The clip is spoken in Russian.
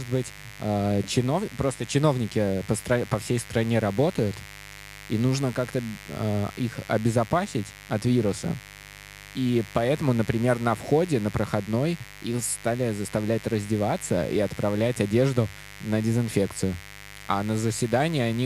быть, э, чинов... просто чиновники по, стра... по всей стране работают, и нужно как-то э, их обезопасить от вируса. И поэтому, например, на входе, на проходной их стали заставлять раздеваться и отправлять одежду на дезинфекцию. А на заседание они